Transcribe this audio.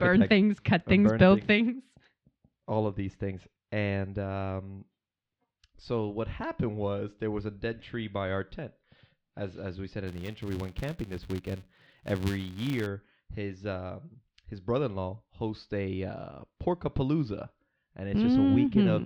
architect. Burn things, cut things, build things, things. All of these things. And um, so what happened was there was a dead tree by our tent. As as we said in the intro, we went camping this weekend. Every year, his uh, his brother in law hosts a uh, porkapalooza, and it's just mm-hmm. a weekend of